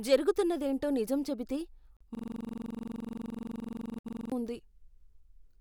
జరుగుతున్నదేంటో నిజం చెబితే, ఉంది.